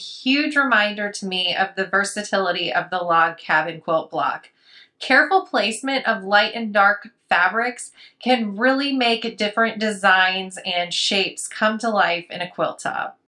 huge reminder to me of the versatility of the log cabin quilt block. Careful placement of light and dark fabrics can really make different designs and shapes come to life in a quilt top.